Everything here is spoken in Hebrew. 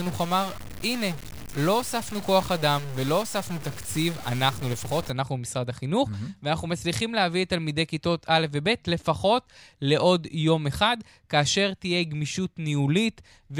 החינוך אמר, הנה, לא הוספנו כוח אדם ולא הוספנו תקציב, אנחנו לפחות, אנחנו משרד החינוך, mm-hmm. ואנחנו מצליחים להביא את תלמידי כיתות א' וב' לפחות לעוד יום אחד, כאשר תהיה גמישות ניהולית,